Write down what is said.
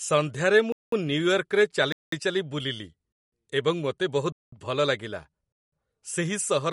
ସନ୍ଧ୍ୟାରେ ମୁଁ ନ୍ୟୁୟର୍କରେ ଚାଲିଚାଲି ବୁଲିଲି ଏବଂ ମୋତେ ବହୁତ ଭଲ ଲାଗିଲା। ସେହି ସହରର